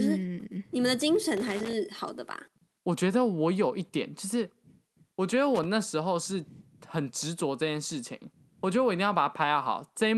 是你们的精神还是好的吧？我觉得我有一点，就是我觉得我那时候是很执着这件事情，我觉得我一定要把它拍好。这一